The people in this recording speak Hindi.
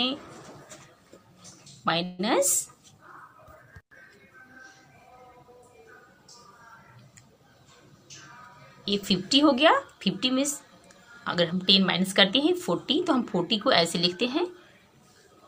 माइनस ये फिफ्टी हो गया फिफ्टी में अगर हम टेन माइनस करते हैं फोर्टी तो हम फोर्टी को ऐसे लिखते हैं